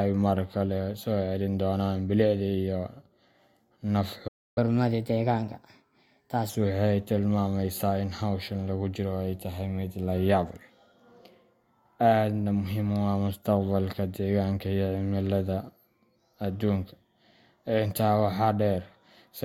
ay mar kale soo celin doonaan bilicdii iyo naf hurnimadii deegaanka. Taas waxay tilmaamaysaa in hawshan lagu jiro ay tahay mid la yaab leh, aadna muhiim u ah mustaqbalka deegaanka iyo cimillada adduunka. Intaa waxaa dheer,